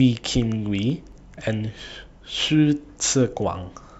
Wee Kim Wee and Hsu Tse Kwang